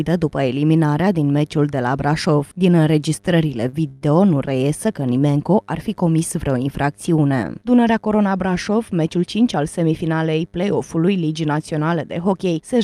după eliminarea din meciul de la Brașov. Din înregistrările video nu reiese că Nimenko ar fi comis comis vreo infracțiune. Dunărea Corona Brașov, meciul 5 al semifinalei play-off-ului Ligii Naționale de Hockey, se